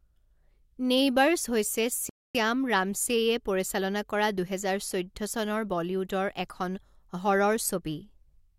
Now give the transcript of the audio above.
Neighbours' হৈছে শ্যাম ৰামছেইয়ে পৰিচালনা কৰা দুহেজাৰ চৈধ্য চনৰ বলীউডৰ এখন হ'ৰৰ ছবি।